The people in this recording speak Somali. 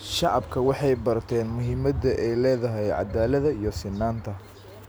Shacabku waxay barteen muhiimadda ay leedahay caddaaladda iyo sinnaanta.